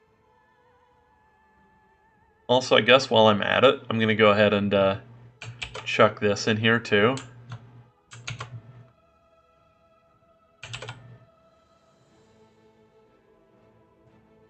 Also, I guess while I'm at it, I'm going to go ahead and uh, chuck this in here too.